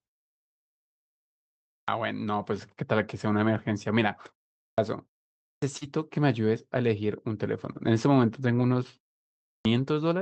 Ah, bueno, no, pues qué tal que sea una emergencia. Mira, caso, necesito que me ayudes a elegir un teléfono. En este momento tengo unos 500 dólares